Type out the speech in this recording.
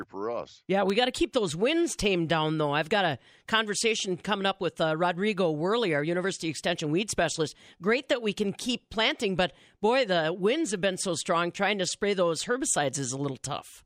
for us. Yeah, we got to keep those winds tamed down, though. I've got a conversation coming up with uh, Rodrigo Werle, our University Extension weed specialist. Great that we can keep planting, but boy, the winds have been so strong. Trying to spray those herbicides is a little tough.